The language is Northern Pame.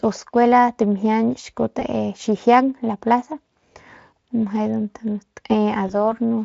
tntus skuela tamjiach kute xijiang la plaza mejedan te adornos